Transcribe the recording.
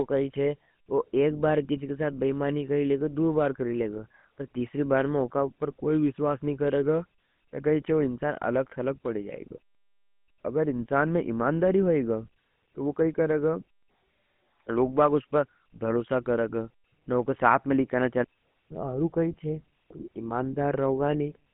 कही छे वो एक बार किच के साथ बैमानी करे लेगा, दूयो बार करे लेगा, पर तीसरी बार में उका उपर कोई विश्वास नहीं करेगा। तो कही छे वो इंसान अलग थलग पड़े जाएगा। अगर इंसान में इमान्दारी होईगा। तो वो कही करेगा, लोगबाग उस पर भरोसा करेगा, नहों को साथ में लिखना चाहिए। आरु कही छे, तुम इमान्दार रहोगा नहीं।